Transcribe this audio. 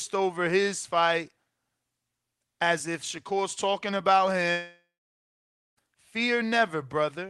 over his fight as if Shakur's talking about him, Fear never, brother.